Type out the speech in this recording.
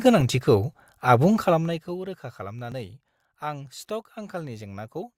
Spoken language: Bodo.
गोनांथिखौ आबुं खालामनायखौ रोखा खालामनानै, आं स्टक आंखालनि जेंनाखौ